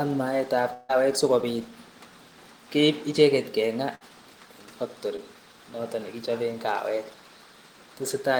ak maetab kawek sikobit keib icheket keng'aa en factory noton nekichoben kawek, tesetaa